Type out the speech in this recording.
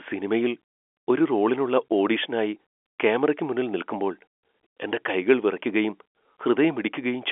സിനിമയിൽ ഒരു റോളിനുള്ള ഓഡിഷനായി ക്യാമറയ്ക്ക് മുന്നിൽ നിൽക്കുമ്പോൾ എന്റെ കൈകൾ വിറയ്ക്കുകയും ഹൃദയമിടിക്കുകയും